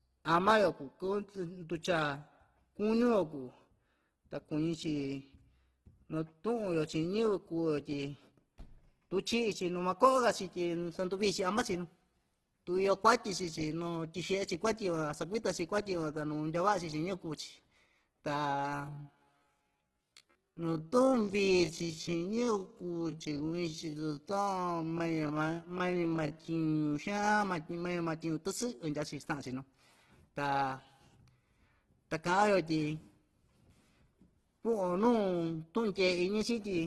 ama‑yo kuu kɨvɨ nducha kúñun‑yo kuu ta kuñi‑chi natu'un‑yo chi'in ñɨvɨ kuu‑yo tyi tu chi'i‑chi numako'o‑ka‑chi tyi sanduvii‑chi ama‑chi nu tu iyo kuatyi chii‑chi nu tyixe'e‑chi kuatyi van sakuita‑chi kuatyi van nakundyaa va'a‑chi chi'in ñɨvɨ kuu‑chi ta nutu'un vii‑chi chi'in ñɨvɨ kuu‑chi kuñi‑chi tu takuan mañi ma mañi ma tyiñu xan matyi mañi ma tyiñu tɨsɨ'ɨ ndyaa‑chi sta'an‑chi nuu ta taka'an‑yo tyi ku'von nuu tu'un ndyee iñi chií tyi